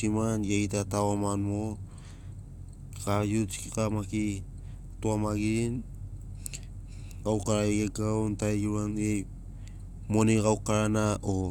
iusimani ge gita tagomani mogo gai youths keka maki ga tugamagirini gaukarai ge gauni tari geurani tu geri moni gaukarana o